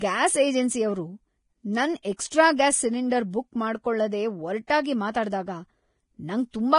gas ಏಜೆನ್ಸಿಯವ್ರು ನನ್ extra gas cylinder book ಮಾಡ್ಕೊಳ್ಳದೇ ಒರ್ಟಾಗಿ ಮಾತಾಡ್ದಾಗ ನಂಗ್ ತುಂಬಾ